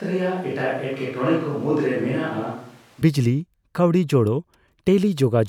ᱨᱮᱭᱟᱜ ᱮᱴᱟᱜ ᱮᱴᱠᱮᱴᱚᱬᱮ ᱠᱚ ᱢᱩᱫᱽᱨᱮ ᱢᱮᱱᱟᱜᱼᱟ ᱵᱤᱡᱽᱞᱤ, ᱠᱟᱹᱣᱰᱤᱡᱳᱲᱳ, ᱴᱮᱞᱤ ᱡᱳᱜᱟᱡᱳᱜᱽ